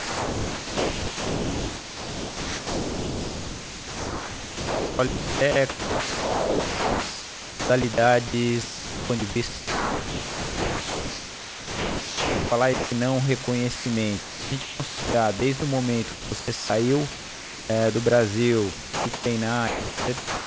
fala muito aqui. A gente uhum. vê com, uh, com maus olhos até com relação a outras modalidades do ponto de vista de confederações. É, você acabou Sim. de falar esse não reconhecimento. Se a gente considerar desde o momento que você saiu é, do Brasil para ir treinar e fazer tua